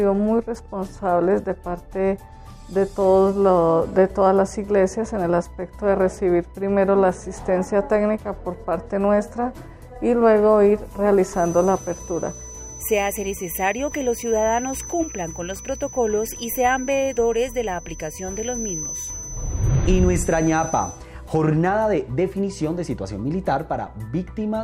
muy responsables de parte de, todos de todas las iglesias en el aspecto de recibir primero la asistencia técnica por parte nuestra y luego ir realizando la apertura. Se hace necesario que los ciudadanos cumplan con los protocolos y sean veedores de la aplicación de los mismos. Y nuestra ñapa, jornada de definición de situación militar para víctimas